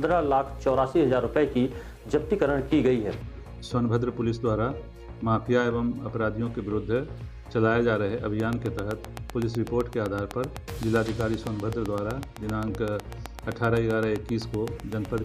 लाख चौरासी हजार रुपए की जब्तीकरण की गई है सोनभद्र पुलिस द्वारा माफिया एवं अपराधियों के विरुद्ध चलाए जा रहे अभियान के तहत पुलिस रिपोर्ट के आधार पर जिलाधिकारी सोनभद्र द्वारा दिनांक अठारह ग्यारह इक्कीस को जनपद